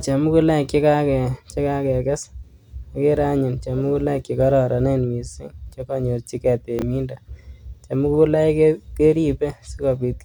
chemugulaik chekakekes ikere anyuun chemugulaik chekororonen misink chekonyorjigee temindet chemugulaik keribet sikobit